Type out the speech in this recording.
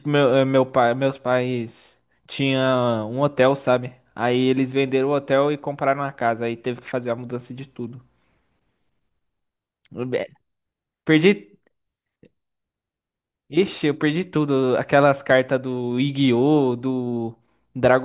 meu, eh, meu pai, meus pais tinha um hotel, sabe? Aí eles venderam o hotel e compraram a casa. Aí teve que fazer a mudança de tudo. Eu be- Perdi. Ixi, eu perdi tudo. Aquelas cartas do Yu-Gi-Oh!, do Dragon